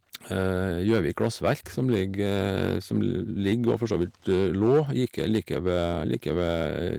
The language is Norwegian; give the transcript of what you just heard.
Gjøvik Glassverk, som ligger som ligger, og forsåvidt lå, jike like ved like ved